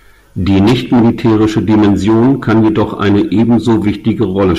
Die nichtmilitärische Dimension kann jedoch eine ebenso wichtige Rolle